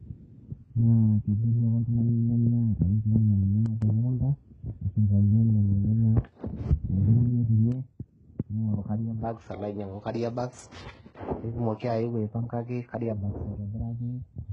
naa teneuni ake oltungani irnyanya lenyenak temukunta nitau oltungani irnyanya lenyenak ,ningoru kaariabgs alo ainyangu kariabang, netumoki ayau kariabang aipangaki